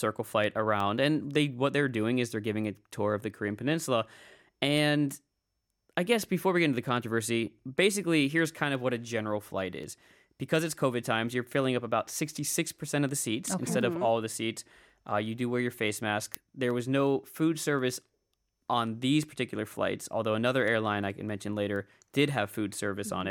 circle flight around. And they what they're doing is they're giving a tour of the Korean Peninsula. And I guess before we get into the controversy, basically here's kind of what a general flight is. Because it's COVID times, you're filling up about 66% of the seats okay. instead of mm-hmm. all of the seats. Uh, you do wear your face mask. There was no food service on these particular flights, although another airline I can mention later did have food service mm-hmm. on